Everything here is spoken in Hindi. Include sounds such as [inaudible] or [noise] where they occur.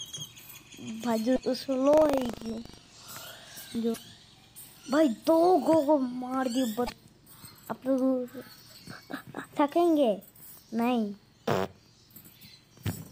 भाई जो लो है क्यों जो भाई दो गो को मार दिए आप लोग [laughs] थकेंगे नहीं